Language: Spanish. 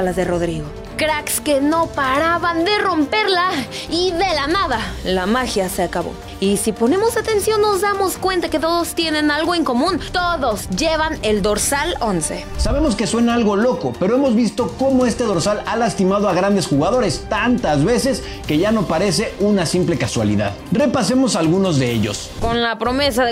las de Rodrigo cracks que no paraban de romperla y de la nada la magia se acabó. Y si ponemos atención nos damos cuenta que todos tienen algo en común. Todos llevan el dorsal 11. Sabemos que suena algo loco, pero hemos visto cómo este dorsal ha lastimado a grandes jugadores tantas veces que ya no parece una simple casualidad. Repasemos algunos de ellos. Con la promesa de